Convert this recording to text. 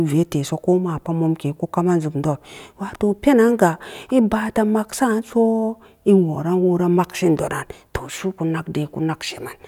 mumveteso komapot mumke ku raman zumdon wato penanga ebate mag sa'anso eworan wara makshin donan to su'uku nagdai kunag sheman